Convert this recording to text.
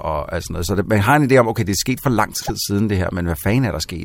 og alt sådan noget. Så det, man har en idé om, okay, det er sket for lang tid siden det her, men hvad fanden er der sket?